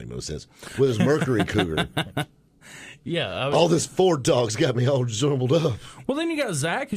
make no sense. With his Mercury Cougar, yeah. Was, all this Ford dog's got me all jumbled up. Well, then you got Zach who